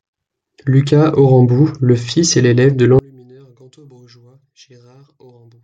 Lucas Horenbout le fils et l'élève de l'enlumineur ganto-brugeois Gerard Horenbout.